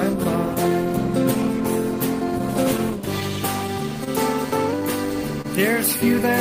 There's few